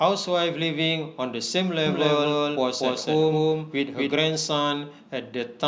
housewife living on the same level was at home with her grandson at the